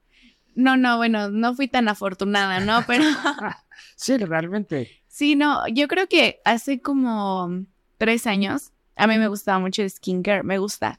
No, no, bueno, no fui tan afortunada, ¿no? Pero. sí, realmente. Sí, no, yo creo que hace como tres años, a mí me gustaba mucho el skincare, me gusta.